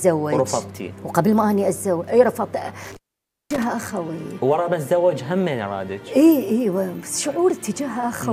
يتزوج ورفضتي وقبل ما اني اتزوج اي رفضت اخوي ورا ما تزوج هم رادك اي اي شعور تجاه اخوي